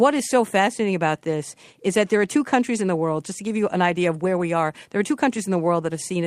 what is so fascinating about this is that there are two countries in the world, just to give you an idea of where we are, there are two countries in the world that have seen a